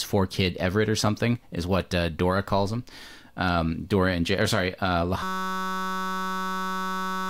four kid everett or something is what uh, dora calls him um, dora and jay or sorry lahana